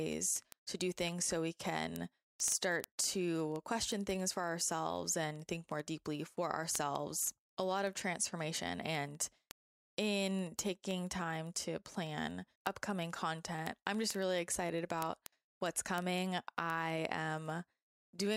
ways to do things so we can start to question things for ourselves and think more deeply for ourselves. A lot of transformation and in taking time to plan upcoming content. I'm just really excited about what's coming. I am doing